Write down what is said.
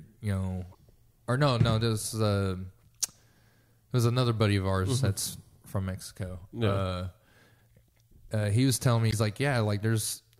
You know or no, no, this uh, um, there's another buddy of ours mm-hmm. that's from Mexico. Yeah. Uh, uh, he was telling me he's like, yeah, like there's